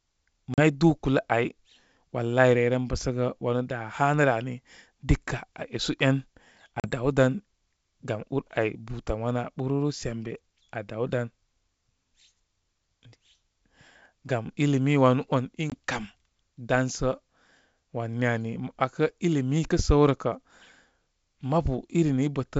may dú kulə áy walahi reye ren bəsəgə wanu dá hanə nə rə ani. Dika aa esu en. Aa daw dan. Gam úr áy butəm aa ɓuru sembe. Aa daw dan. Gam ilimi wanu on in kam daŋsə wan ni ani. Mə ‘wakə ilimi, ikə səw rə kə mabu irin i bətə